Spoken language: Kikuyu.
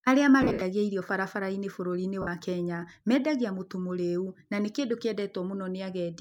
Arĩa marendagia irio barabara-inĩ bũrũri-inĩ wa Kenya, mendagia mũtu mũrĩĩu, na nĩ kĩndũ kĩendetwo mũno nĩ agendi.